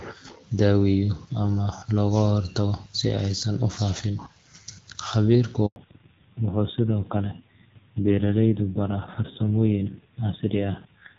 daweeyo ama looga hortago si aysan u faafin. Khabiirku wuxuu sidoo kale beeraleyda baraa farsamooyin casri ah